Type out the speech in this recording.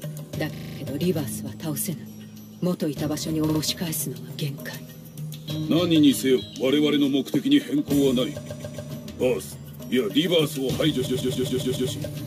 だけどリバースは倒せない元いた場所に押し返すのが限界何にせよ我々の目的に変更はないバースいやリバースを排除し